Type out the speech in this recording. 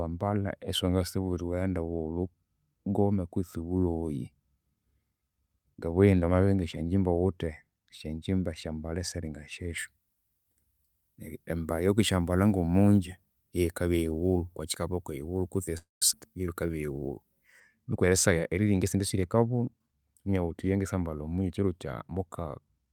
ghukalhwambalha isiwangabugha ghuthi ghughende ghulhugome kwitsi ghulhwoghaye. Ngabughe indi wamabya ngesyanjimba ighuwithe esyanjimba ngesyambali esiri ngasyesyu. Neryo embali eyaghukisyambalha ngomunja yeyikabya eyighulhu, omwakyikapa kweyighulhu, kwihi esati yeyikabya okwakyikapa kweyighulhu. Nuku erisagha eriringa esindi esiri akabunu waminya ghuthi eyi yangindisambalha omunja kyiro kyamukagha.